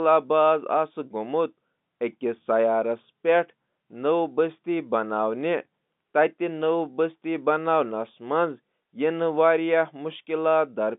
خلا باز یُس اکس نٔوس سیارس نوآبادیاتی بناونہٕ کس مشنس پیٹھ چُھ۔ مےٚ پیٚیہِ واریاہ مُشکِلاتن ہُنٛد